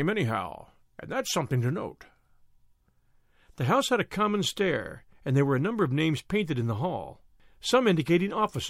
anyhow, and that's something to note. The house had a common stair, and there were a number of names painted in the hall, some indicating offices